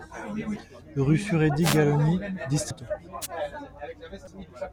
Rue Sureddi Galloni d'Istria Olmeto